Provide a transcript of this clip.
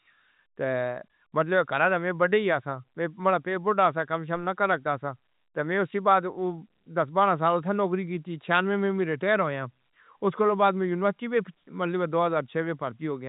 بعد میرے